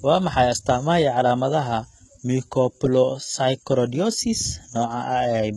Waa maxay astamaaha iyo calaamadaha Mucopolysaccharidosis nooca IIIB?